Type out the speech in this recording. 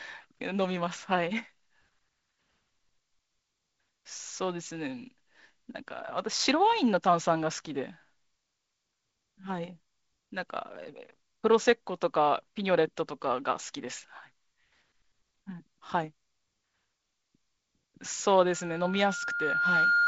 飲みます。はい。そうですね。なんか、私、白ワインの炭酸が好きで。はい。なんか、プロセッコとかピニョレットとかが好きです。はい。はい。そうですね。飲みやすくて。はい。